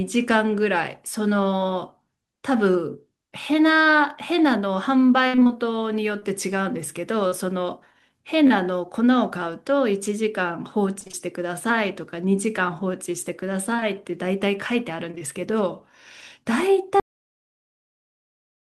2時間ぐらい、その、多分、ヘナ、ヘナの販売元によって違うんですけど、その、ヘナの粉を買うと1時間放置してくださいとか2時間放置してくださいって大体書いてあるんですけど、大体の